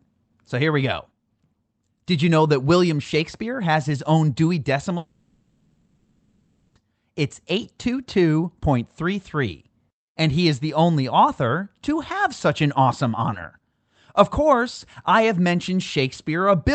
So here we go. Did you know that William Shakespeare has his own Dewey Decimal It's 822.33. And he is the only author to have such an awesome honor. Of course, I have mentioned Shakespeare a